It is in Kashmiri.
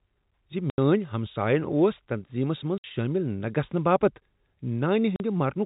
ز میٲنۍ ہمساین اوس تنظیمس منٛز شٲمل نہ گژھنہٕ باپت نانہِ ہندِ مرنک